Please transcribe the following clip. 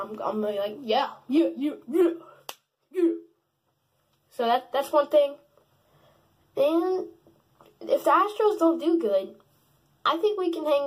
I'm, I'm like, yeah, yeah, yeah, yeah, yeah. So that, that's one thing then if the Astros don't do good, I think we can hang